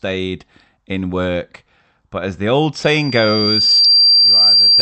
stayed in work. But as the old saying goes, you either die a